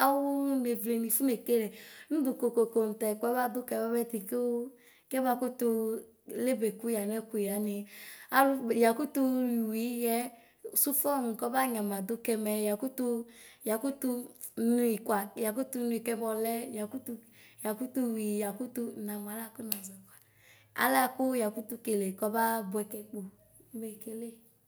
awu nevleni fonekele. Ndu kokoko ntatɛ kua badukɛ bapɛ ti buu kɛbakutuu elebeku yanɛ kuyɛani. Alu yakutuu wuɩɣɛ sufɔn kɔbanyamadu kɛ mɛ, yakutu yakutu nui koa yakutunui kɛbɔlɛ. Yakutu yakutuwui yakutu namualɛ kunaʒɔ koa. Alɛaku yakutu kele kɔbaa buɛkɛ ko mekele.